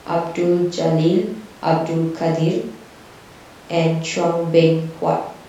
Abdul Jalil Abdul Kadir and Chua Beng Huat